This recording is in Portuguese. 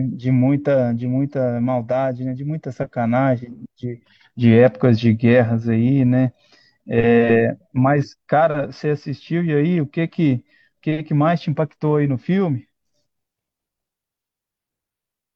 de muita, de muita maldade, né, de muita sacanagem, de, de épocas de guerras aí, né? É, mas, cara, você assistiu e aí, o que que, o que que mais te impactou aí no filme?